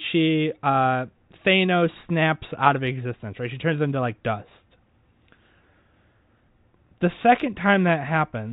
she uh Thanos snaps out of existence, right? She turns into like dust. The second time that happens,